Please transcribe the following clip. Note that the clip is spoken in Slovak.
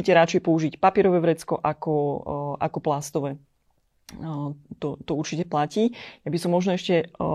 radšej použiť papierové vrecko ako, ako plastové to, to určite platí. Ja by som možno ešte